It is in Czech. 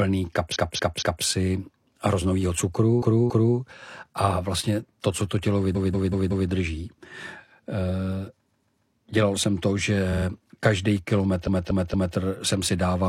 plný kapsy hroznového cukru a vlastně to, co to tělo vydrží. E, dělal jsem to, že Každý kilometr jsem si dával